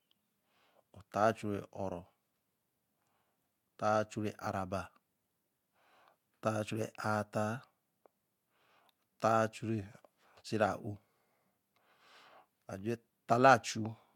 e-wo Haa chuu ree o-ro Haa chuu ree aa ra ba Haa chuu ree aa Haa haa chu ree sie ra o a ju Haa lee achuu